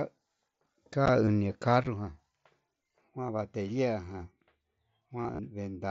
ka'a ini carro ján, kuan bateria ján. jan